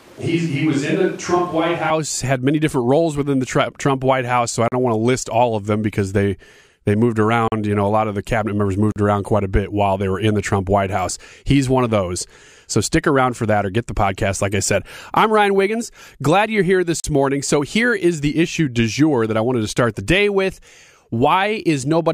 he's he was in the Trump White House, had many different roles within the Trump White House. So I don't want to list all of them because they they moved around. You know, a lot of the cabinet members moved around quite a bit while they were in the Trump White House. He's one of those. So stick around for that or get the podcast. Like I said, I'm Ryan Wiggins. Glad you're here this morning. So here is the issue du jour that I wanted to start the day with. Why is nobody